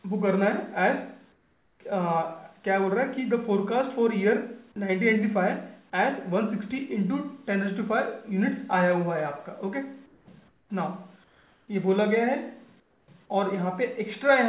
वो करना है एज क्या बोल रहा है कि the forecast for year 1985 as 160 sixty into ten raise to five units आया हुआ है आपका ओके okay? नाउ ये बोला गया है और यहाँ पे एक्स्ट्रा यहाँ